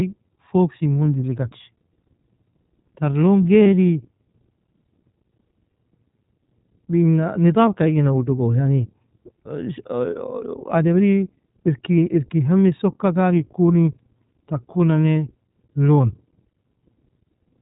fogsing gon jilikachi tar لون gaili mniga نضال ka igina udugo ademri irki hime sokaka kagikuni takunane لون.